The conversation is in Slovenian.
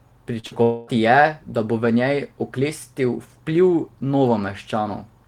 Pričakovati je, da bo v njej oklestil vpliv Novomeščanov.